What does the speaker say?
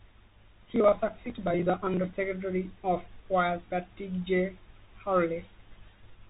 He was succeeded by the Under Secretary of War Patrick J. Hurley.